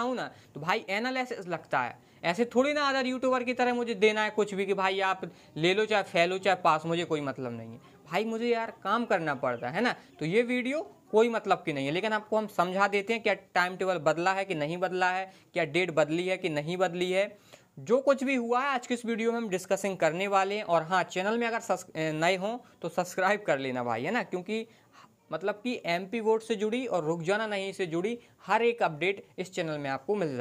हूँ ना तो भाई एनालिसिस लगता है ऐसे थोड़ी ना अदर यूट्यूबर की तरह मुझे देना है कुछ भी कि भाई आप ले लो चाहे फैलो चाहे पास मुझे कोई मतलब नहीं है भाई मुझे यार काम करना पड़ता है ना तो ये वीडियो कोई मतलब की नहीं है लेकिन आपको हम समझा देते हैं क्या टाइम टेबल बदला है कि नहीं बदला है क्या डेट बदली है कि नहीं बदली है जो कुछ भी हुआ है आज के इस वीडियो में हम डिस्कसिंग करने वाले हैं और हाँ चैनल में अगर नए हों तो सब्सक्राइब कर लेना भाई है ना क्योंकि मतलब कि एमपी वोट से जुड़ी और रुक जाना नहीं से जुड़ी हर एक अपडेट इस चैनल में आपको मिल